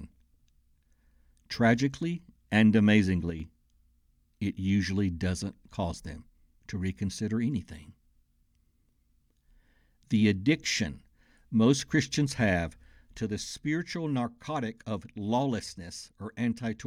Tragically and amazingly, it usually doesn't cause them to reconsider anything. The addiction most Christians have to the spiritual narcotic of lawlessness or anti